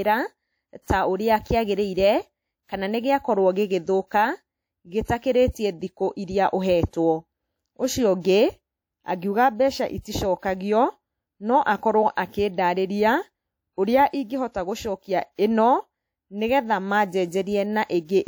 ta ũrĩa kĩagĩrĩire, kana gĩakorwo gĩgĩthũka, gĩtakĩrĩtie thikũ irĩa ũhetwo. Ũcio ũngĩ, angiuga mbeca iticokagio, no akorwo akĩndarĩria, ũrĩa ingĩhota gũcokia ĩno, nĩgetha manjenjerie na ingĩ